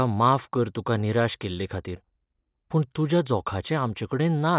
माफ कर तुका निराश केल्लेखातीर पूण तुज्या जोखाचे आमचेकडेन नात.